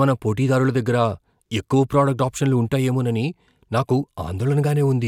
మన పోటీదారుల దగ్గర ఎక్కువ ప్రాడక్టు ఆప్షన్లు ఉంటాయేమోనని నాకు ఆందోళనగానే ఉంది.